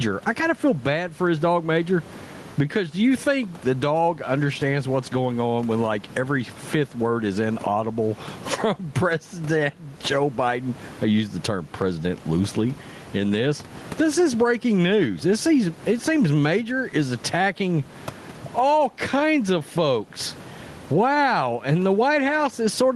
I kind of feel bad for his dog Major because do you think the dog understands what's going on when like every fifth word is inaudible from President Joe Biden? I use the term president loosely in this. This is breaking news. It seems it seems Major is attacking all kinds of folks Wow. And the White House is sort